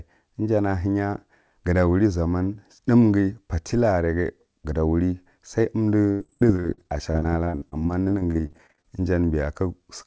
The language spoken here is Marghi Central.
zaman n amur zamn thúm fatila areghi ga ta wuri sai umdicthúwth ashana alan amma neneghi ijan beya ka ga